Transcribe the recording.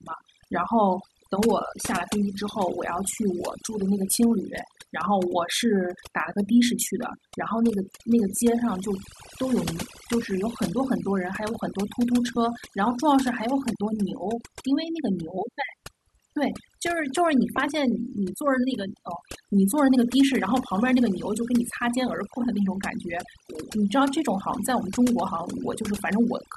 嘛，然后等我下了飞机之后，我要去我住的那个青旅，然后我是打了个的士去的，然后那个那个街上就都有，就是有很多很多人，还有很多突突车，然后主要是还有很多牛，因为那个牛在对，就是就是你发现你坐着那个哦，你坐着那个的士，然后旁边那个牛就跟你擦肩而过的那种感觉，我你知道这种好像在我们中国好像我就是反正我个